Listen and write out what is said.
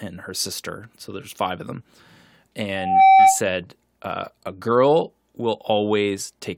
and her sister so there's five of them and he said uh, a girl will always take